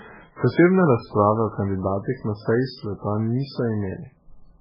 Posebne razprave o kandidatih na seji sveta niso imeli.